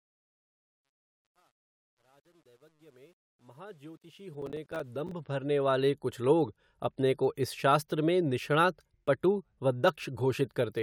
अंदर के वेताल ने कहा, राजन दैवज्ञ में, महा ज्योतिषी होने का दंभ भरनेवाले, कुछ लोग, अपने को इस शास्त्र में, निष्णात पटु, व दक्ष घोषित करते